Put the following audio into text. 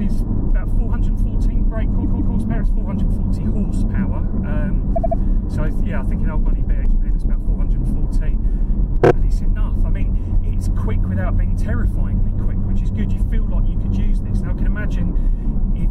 quick without being terrifyingly quick, which is good. You feel like you could use this. Now, I can imagine if